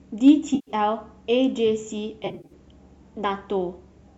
D T L A J C and NATO